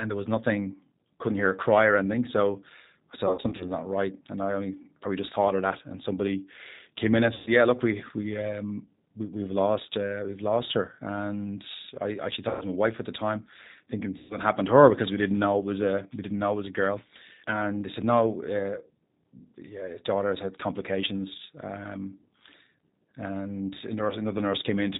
and there was nothing. Couldn't hear a cry or anything. So I saw oh, something's not right, and I only probably just thought of that. And somebody came in and "Yeah, look, we we um, we, have lost uh, we've lost her and I actually thought my wife at the time thinking happened to her because we didn't know it was a we didn't know it was a girl and they said no uh, yeah daughter's had complications um, and a nurse, another nurse came in to